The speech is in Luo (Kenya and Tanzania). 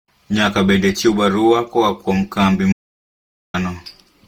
Nyaka bende ichiw barua koa kuom kambi no